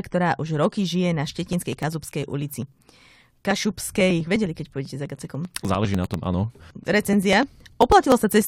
ktorá už roky žije na Štetinskej Kazubskej ulici. Kašubskej vedeli, keď pôjdete za Gacekom. Záleží na tom, áno. Recenzia. Oplatilo sa